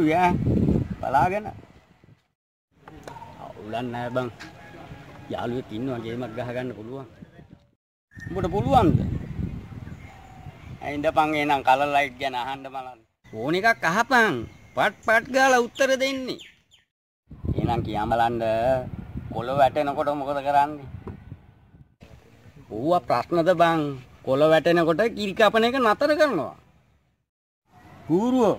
ඈ. බලාගෙන. අවුලක් නැහැ බං. යාළුවෙක් ඉන්නවා ගේමක් ගහගන්න පුළුවන්. උඹට පුළුවන්ද? ඇයිඳපන් එනම් කලර් ලයිට් ගැන අහන්න බලන්න. ඕන එකක් අහපන්. පට් පට් ගාලා උත්තර දෙන්නේ. එහෙනම් කියන්න බලන්න කොළ වැටෙනකොට මොකද කරන්නේ? ඌවා ප්‍රශ්නද බං. කොළ වැටෙනකොට කිරි කපන එක නතර කරනවා. කූරුවෝ.